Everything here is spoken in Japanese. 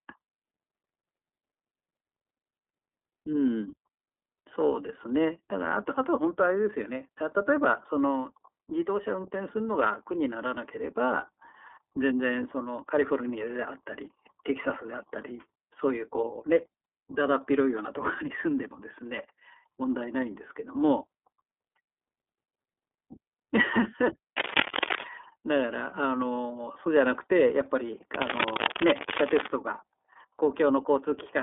うんそうですね。だから、あと、あとは本当あれですよね。た例えば、その、自動車運転するのが苦にならなければ、全然、その、カリフォルニアであったり、テキサスであったり、そういう、こうね、だだっ広いようなところに住んでもですね、問題ないんですけども、だから、あの、そうじゃなくて、やっぱり、あの、ね、地下鉄とか、公共の交通機